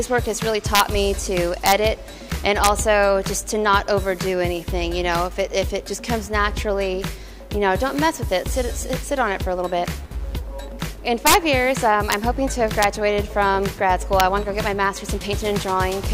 work has really taught me to edit and also just to not overdo anything. You know, if it, if it just comes naturally, you know, don't mess with it. Sit, sit, sit on it for a little bit. In five years, um, I'm hoping to have graduated from grad school. I want to go get my master's in painting and drawing